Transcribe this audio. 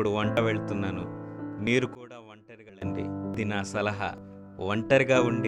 ఇప్పుడు ఒంటరిగా వెళ్తున్నాను మీరు కూడా ఒంటరిగా వెళ్ళండి ఇది నా సలహా ఒంటరిగా ఉండి